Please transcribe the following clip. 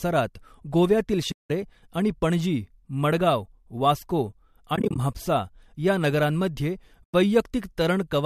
परिसरात, गोव्यातील शहरे आणि पणजी, मडगाव, वास्को आणि म्हापसा ह्या नगरांमध्ये वैयक्तिक तरण